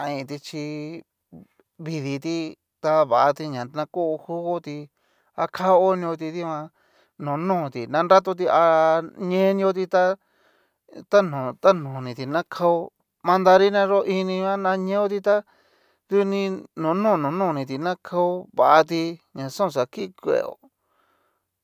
initi chí vidii tí ta vati ña na ko a jugotin aka onio ti dikuan nononiti ná nratóti ha kaonio tijuan, ñenioti ta tano tanoniti na kao mandarina yó ininguan na ñeoti tá nononiti na kao vati na xa oxa ki kueo,